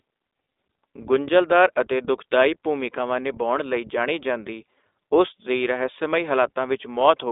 ਗੁੰਝਲਦਾਰ ਅਤੇ ਦੁਖਦਾਈ ਭੂਮਿਕਾਵਾਂ ਨਿਭਾਉਣ ਲਈ ਜਾਣੀ ਜਾਂਦੀ, ਉਸ ਦੀ ਰਹੱਸਮਈ ਹਾਲਤਾਂ ਵਿੱਚ ਮੌਤ ਹੋ